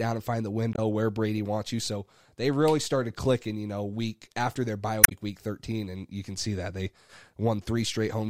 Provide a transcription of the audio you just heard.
down and find the window where Brady wants you. So they really started clicking, you know, week after their bye week, week 13. And you can see that they won three straight home